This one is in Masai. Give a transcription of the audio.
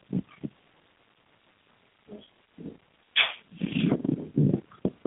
enaa too ndaiki oo nkishu nauno o ndaiki oo nguesi naaiminie empiron tenetoyu